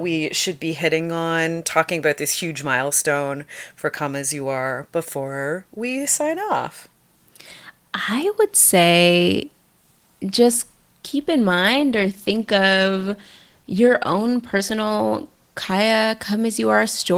we should be hitting on, talking about this huge milestone for Come As You Are before we sign off? I would say just keep in mind or think of your own personal CAYA Come As You Are